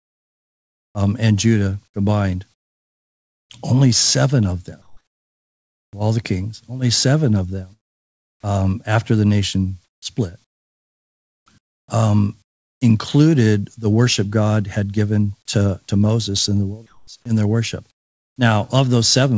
um, and Judah combined. Only seven of them, of all the kings, only seven of them um, after the nation split. Um, included the worship God had given to, to Moses in the wilderness in their worship. Now, of those seven,